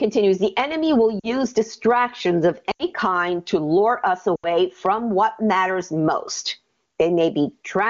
continues The enemy will use distractions of any kind to lure us away from what matters most. They may be